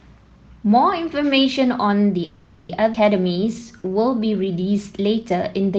more information on the other academies will be released later in the